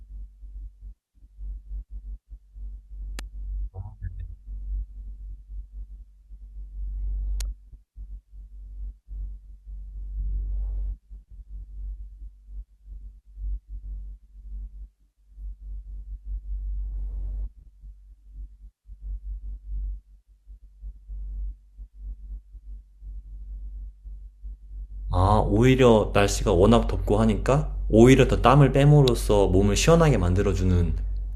아, 오히려 날씨가 워낙 덥고 하니까 오히려 더 땀을 빼므로써 몸을 시원하게 만들어주는